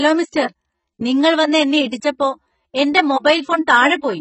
hello mister‍, നിങ്ങള്‍ വന്ന് എന്നെ ഇടിച്ചപ്പോ എന്‍റെ മൊബൈൽ ഫോൺ താഴെ പോയി